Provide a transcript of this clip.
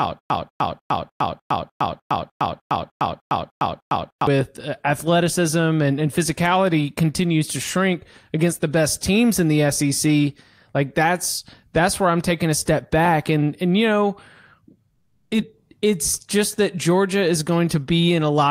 out. with uh, athleticism and, and physicality continues to shrink against the best teams in the SEC, like that's that's where I'm taking a step back and and you know it it's just that Georgia is going to be in a lot